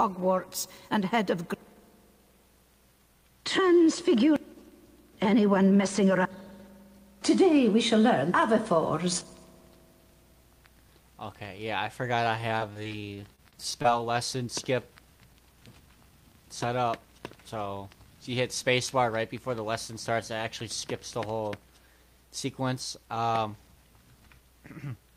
Hogwarts and Head of... Gr Transfigure... Anyone messing around... Today we shall learn avifors. Okay, yeah, I forgot I have the spell lesson skip set up. So, if you hit spacebar right before the lesson starts. It actually skips the whole sequence. Um,